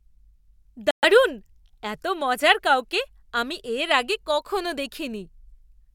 দারুণ! এত মজার কাউকে আমি এর আগে কখনো দেখিনি!